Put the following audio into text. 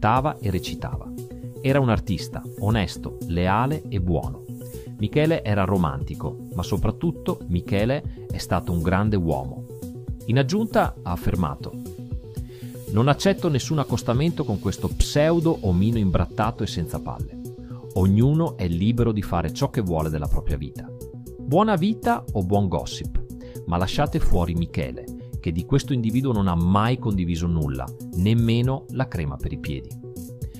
cantava e recitava. Era un artista, onesto, leale e buono. Michele era romantico, ma soprattutto Michele è stato un grande uomo. In aggiunta ha affermato Non accetto nessun accostamento con questo pseudo omino imbrattato e senza palle. Ognuno è libero di fare ciò che vuole della propria vita. Buona vita o buon gossip? ma lasciate fuori Michele, che di questo individuo non ha mai condiviso nulla, nemmeno la crema per i piedi.